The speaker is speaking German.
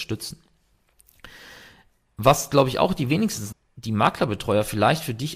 unterstützen. Was glaube ich auch die wenigsten die Maklerbetreuer vielleicht für dich